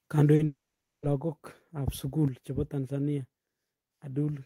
Kandoitet lagok ap sukul chepo Tanzania adul